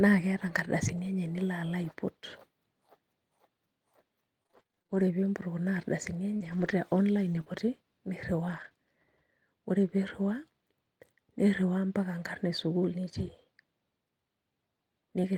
naa keeta nkardasini enye nilo alo aiput ore piimput kuna ardasini enye amu te online iputi nirriwaa, ore piirriwaa nirriwaa mpaka nkarn esukuul nitii